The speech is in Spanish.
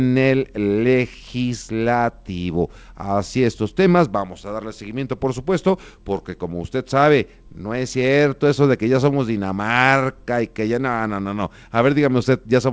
el legislativo. Así estos temas, vamos a darle seguimiento, por supuesto, porque como usted sabe, no es cierto eso de que ya somos Dinamarca y que ya no, no, no, no. A ver, dígame usted, ¿ya somos